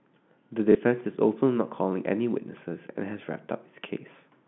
the defence is also not calling any witnesses and has wrapped up its case